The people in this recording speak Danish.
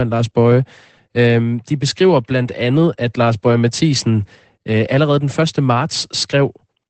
Lars Bøje. Øhm, de beskriver blandt andet, at Lars Bøje Mathisen øh, allerede den 1. marts skrev,